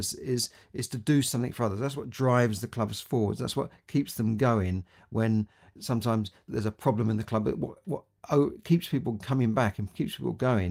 is is to do something for others. That's what drives the clubs forwards. That's what keeps them going when sometimes there's a problem in the club. What, what oh, keeps people coming back and keeps people going